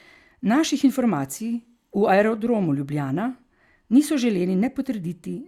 Naših informacij v Aerodromu Ljubljana niso želeli ne potrditi